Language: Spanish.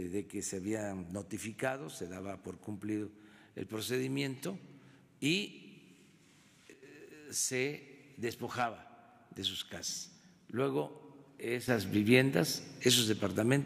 de que se habían notificado, se daba por cumplido el procedimiento y eh, se despojaba de sus casas. Luego esas viviendas, esos departamentos